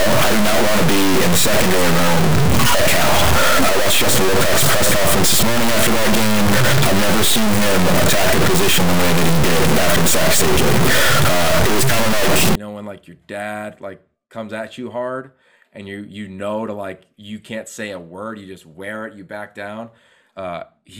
I do not want to be in the secondary room at Cal. I watched Justin Wilcox's press conference this morning after that game. I've never seen him attack a position the way that he did after the Sac State game. Uh, it was kind of like you know when like your dad like comes at you hard and you you know to like you can't say a word, you just wear it, you back down. Uh, he